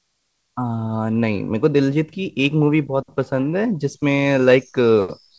आ, नहीं मेरे को दिलजीत की एक मूवी बहुत पसंद है जिसमें लाइक